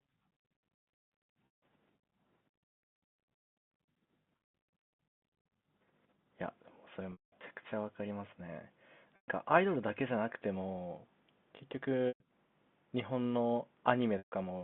いや、でもそれちゃくちゃわかりますね。かアイドルだけじゃなくても、結局、日本のアニメかも、